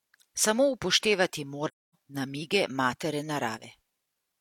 Samo upoštevati moramo namige matere Narave.